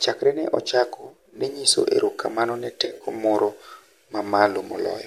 chakre ne ochako, ne nyiso erokamano ne teko moro ma malo moloyo,